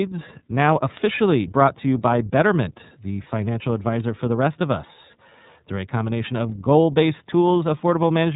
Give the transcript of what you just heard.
reads, now officially brought to you by Betterment, the financial advisor for the rest of us. Through a combination of goal based tools, affordable management